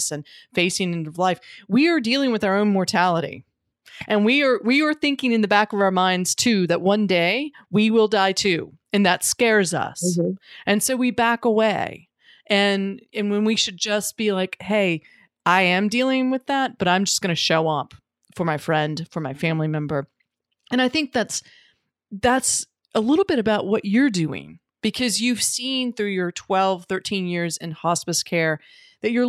and facing end of life, we are dealing with our own mortality, and we are we are thinking in the back of our minds too that one day we will die too, and that scares us, mm-hmm. and so we back away, and and when we should just be like, hey, I am dealing with that, but I'm just going to show up for my friend, for my family member, and I think that's that's a little bit about what you're doing because you've seen through your 12, 13 years in hospice care that you're